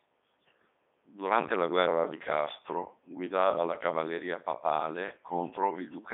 Durante la guerra di Castro guidava la cavalleria papale contro il ducato